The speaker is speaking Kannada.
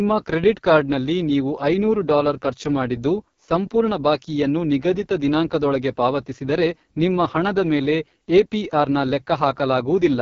ನಿಮ್ಮ ಕ್ರೆಡಿಟ್ ಕಾರ್ಡ್ನಲ್ಲಿ ನೀವು ಐನೂರು ಡಾಲರ್ ಖರ್ಚು ಮಾಡಿದ್ದು, ಸಂಪೂರ್ಣ ಬಾಕಿಯನ್ನು ನಿಗದಿತ ದಿನಾಂಕದೊಳಗೆ ಪಾವತಿಸಿದರೆ, ನಿಮ್ಮ ಹಣದ ಮೇಲೆ ಏಪಿಆರ್ನ ಲೆಕ್ಕಹಾಕಲಾಗುವುದಿಲ್ಲ.